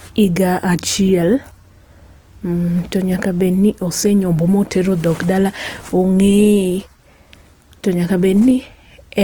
higa achiel. To nyaka bed ni ose nyombo motero dhok dala, ong'eye. To nyaka bedni